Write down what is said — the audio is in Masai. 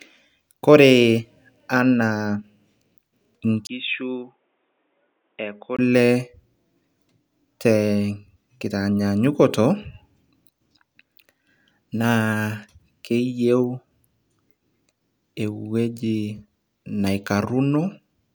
kore anaaa inkishu ekule tenkitanyaanyukoto, naa keyieu ewueji neikaruno,